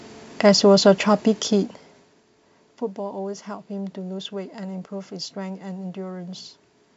as he was a chubby kid football always helped him to lose weight and improve his strength and endurance